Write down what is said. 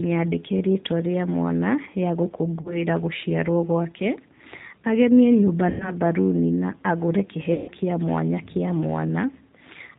nyandĩke rĩtwa rĩa mwana, ya gũkũngũĩra gũciarwo gwake, agemie nyũmba mbaruni na agũre kĩheo kĩa mwanya kĩa mwana,